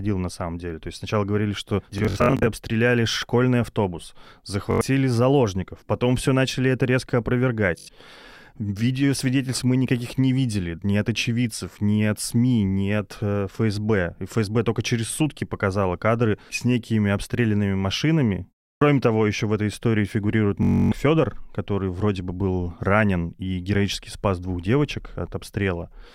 на самом деле. То есть сначала говорили, что диверсанты обстреляли школьный автобус, захватили заложников, потом все начали это резко опровергать. Видео свидетельств мы никаких не видели, ни от очевидцев, ни от СМИ, ни от э, ФСБ. И ФСБ только через сутки показала кадры с некими обстрелянными машинами. Кроме того, еще в этой истории фигурирует Федор, который вроде бы был ранен и героически спас двух девочек от обстрела